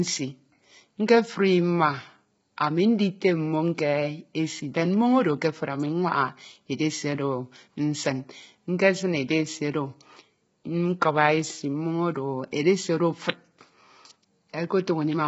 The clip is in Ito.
nsi, nkefri mma, ami nditem mmoñ ke esi den mmoñ oro ekefid, ami nwaña edesi oro nsin, nkesin edesi oro, mkibi esi mmoñ oro, edesi oro efid okotoño ndimamum,